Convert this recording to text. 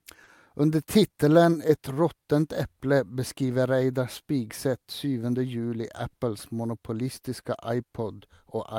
Under tittelen «Et råttent eple» beskriver Reidar Spigseth 7. juli Apples monopolistiske iPod- og